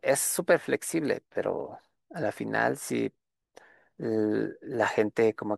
es súper flexible, pero a la final, sí l- la gente como